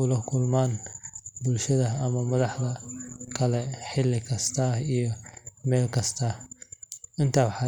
ulakulma bulshada ama madhahda kale xili kasta iyo meel kasta. Intaa waxaa